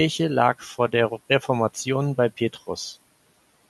lag vor der Reformation bei Petrus.